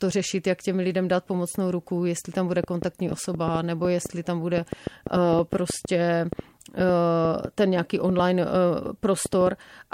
to řešit, jak těm lidem dát pomocnou ruku, jestli tam bude kontaktní osoba, nebo jestli tam bude eh, prostě eh, ten nějaký online eh, prostor